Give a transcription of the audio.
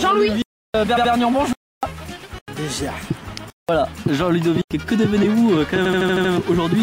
Jean-Ludovic Bernion, bonjour. Déjà. Voilà, Jean-Ludovic, que devenez-vous euh, quand même aujourd'hui